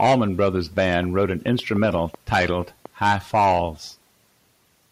Allman Brothers Band wrote an instrumental titled "High Falls".